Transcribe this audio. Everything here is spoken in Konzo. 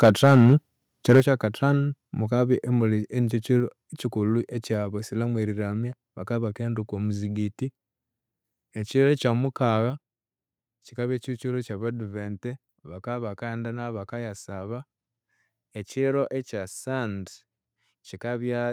ikyakathanu, ekyiro kyakathanu mukabya imuli inikyo kyiro kyikulhu ekyabasilamu eriramya, bakabya ibakaghenda okwamuzigiti. Ekyiro ekyomukagha, kyikabya kyekyiro ekyabaduventi bakabya ibakaghenda nabu ibakayasaba, ekyiro ekyasandi kyikabya